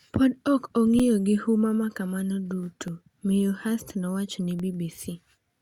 “Pod ok ong’iyo gi huma ma kamano duto,” Miyo Hirst nowacho ne BBC.